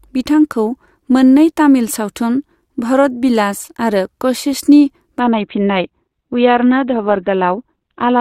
बिथांखौ मोननै तामिल सावथुन, भरत बिलास आरो क'शिशनि बानायफिननाय, उयार्नधवरगलाव